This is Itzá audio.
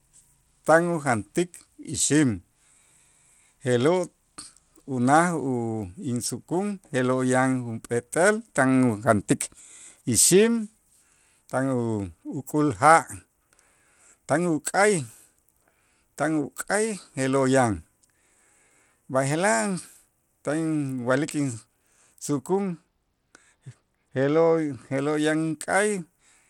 tan ujantik ixim je'lo' unaj u insukun je'lo' yan junp'eel t'el tan ujantik ixim, tan u- uk'ul ja', tan uk'ay tan uk'ay je'lo' yan, b'aje'laj tan inwa'lik insukun je'lo' je'lo' yan k'ay